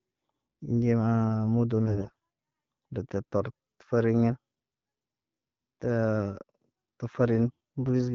Nɟemaa mudun naga, deb ga tar foriɲa. Təə tə foriɲ nduz